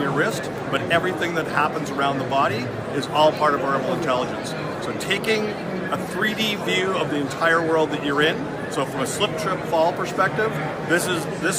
your wrist, but everything that happens around the body is all part of wearable intelligence. So taking a 3D view of the entire world that you're in. So from a slip, trip, fall perspective, this is this